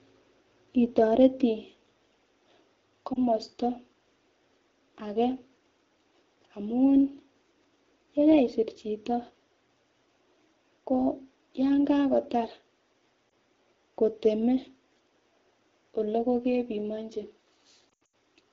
itoreti komosto age amun yekeisir chito ko yon kakotar kiteme ole kokepimonchi